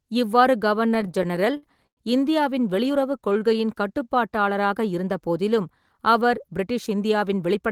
இவ்வாறு governor general இந்தியாவின் வெளியுறவுக் கொள்கையின் கட்டுப்பாட்டாளராக இருந்தபோதிலும், அவர் பிரிட்டிஷ் இந்தியாவின் வெளிப்படையான